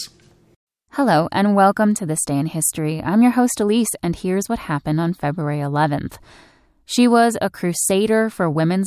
Hello, and welcome to This Day in History. I'm your host, Elise, and here's what happened on February 11th. She was a crusader for women's